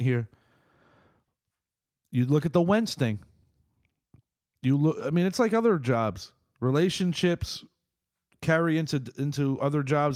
here. You look at the Wentz thing. You look. I mean, it's like other jobs. Relationships carry into into other jobs